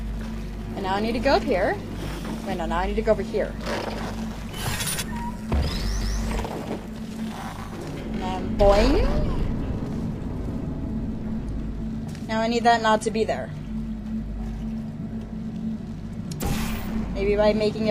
And now I need to go up here. Wait, no, now I need to go over here. And boing. Now I need that not to be there. Maybe by making